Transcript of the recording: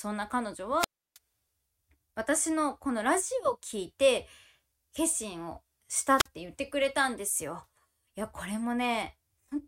そんな彼女私のこのラジオを聞いて、決心をしたて言ってくれたんですよ。いや、これもね、本